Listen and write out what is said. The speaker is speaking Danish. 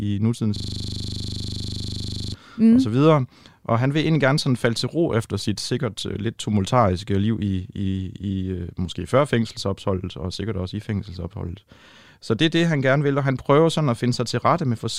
i nutiden mm. og så videre. Og han vil egentlig gerne sådan falde til ro efter sit sikkert øh, lidt tumultariske liv i, i, i øh, måske før fængselsopholdet, og sikkert også i fængselsopholdet. Øh, så det er det, han gerne vil, og han prøver sådan at finde sig til rette med